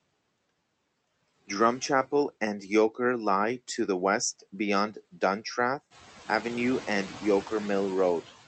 Drumchapel and Yoker lie to the West, beyond Duntreath Avenue and Yoker Mill Road.